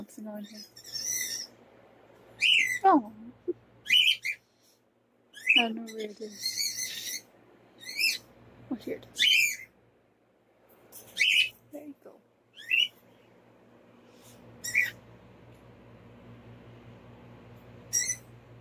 something on him. Oh. I don't know where it is. Oh, here it is.